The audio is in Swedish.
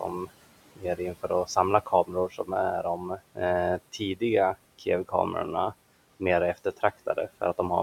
som mer inför att samla kameror som är de eh, tidiga Kiev-kamerorna mer eftertraktade för att de